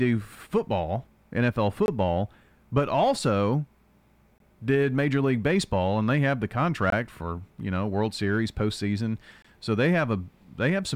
do football, NFL football, but also did Major League Baseball, and they have the contract for you know World Series, postseason, so they have a they have some